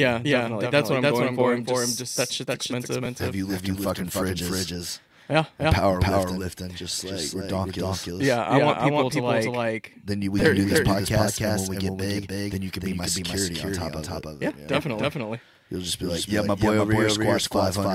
do. Yeah, definitely. That's what I'm going for. I'm just that shit's expensive. Have you lifting fucking fridges? Yeah. And power lifting. Just like redonkulous. Yeah, I want people to like then you, we can do this podcast and when we get big, then you can be my security on top of it. Yeah, you know? definitely. You'll just be like, Yeah, my boy over here squats five hundred,